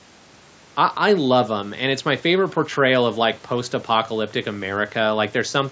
I, I love them, and it's my favorite portrayal of like post-apocalyptic America. Like, there's something